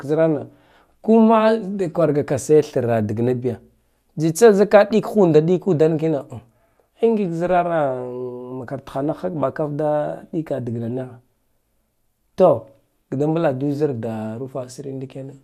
zrama kuma zi kwarga ka sai thra dagna biya zitsa zaka ɗik hunde dikudan kino a ngig zrara makra tha nah da ɓakat da ɗika dagna nah to mbla da zar da rufa asiri nɗiken